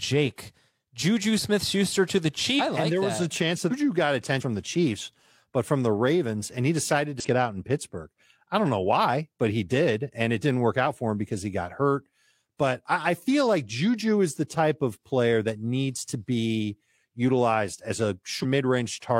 Jake? Juju Smith Schuster to the Chiefs, I like And there that. was a chance of Juju got attention from the Chiefs, but from the Ravens, and he decided to it out in Pittsburgh. I don't know why, but he did, and it didn't work out for him because he got hurt. But I, I feel like Juju is the type of player that needs to be utilized as a short and mid-range